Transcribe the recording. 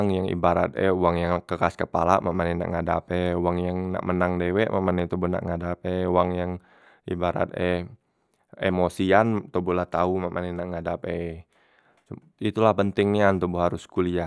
yang ibarat e wang yang keras kepalak mak mane ngadap e, wong yang nak menang dewek mak mane toboh ngadap e, wang yang ibarat e emosian toboh la tau mak mane ngadap e, cu itu la penteng nian toboh haros kuliah